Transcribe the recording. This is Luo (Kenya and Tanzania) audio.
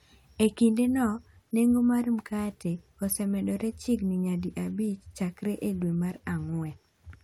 E kindeno, nengo mar mkate osemedore chiegni nyadi abich chakre e dwe mar ang’wen.